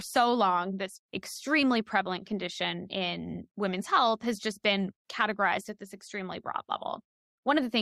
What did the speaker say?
so long, this extremely prevalent condition in women's health has just been categorized at this extremely broad level. One of the